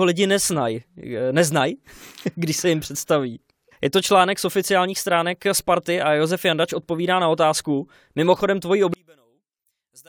lidi neznají, eh, neznaj, když se jim představí. Je to článek z oficiálních stránek Sparty a Josef Jandač odpovídá na otázku, mimochodem tvoji oblíbenou, zda